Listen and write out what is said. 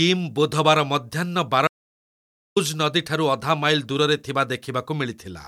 Kim ବୁଧବାର ମଧ୍ୟାହ୍ନ ବାରଟାରେ ରୂଜ୍ ନଦୀଠାରୁ ଅଧା ମାଇଲ୍ ଦୂରରେ ଥିବା ଦେଖିବାକୁ ମିଳିଥିଲା।